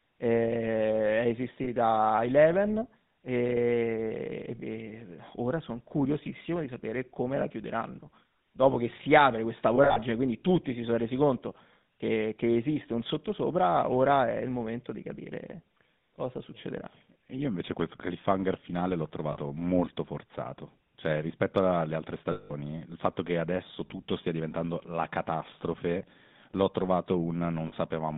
eh, è esistita Eleven e, e ora sono curiosissimo di sapere come la chiuderanno. Dopo che si apre questa voragine, quindi tutti si sono resi conto che, che esiste un sottosopra, ora è il momento di capire cosa succederà. Io invece quel cliffhanger finale l'ho trovato molto forzato cioè rispetto alle altre stagioni, il fatto che adesso tutto stia diventando la catastrofe, l'ho trovato un non sapevamo